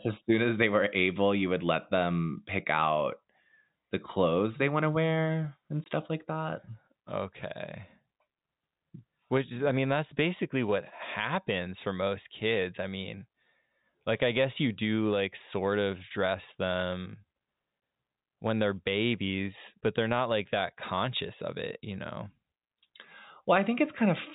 as soon as they were able, you would let them pick out the clothes they want to wear and stuff like that. Okay which i mean that's basically what happens for most kids i mean like i guess you do like sort of dress them when they're babies but they're not like that conscious of it you know well i think it's kind of